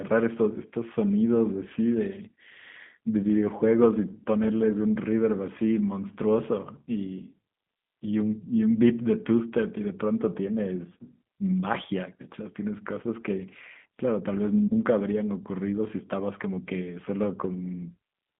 agarrar esos, estos sonidos así de de videojuegos y ponerle de un reverb así monstruoso y, y un, y un beat de two-step y de pronto tienes magia, ¿cachas? Tienes cosas que, claro, tal vez nunca habrían ocurrido si estabas como que solo con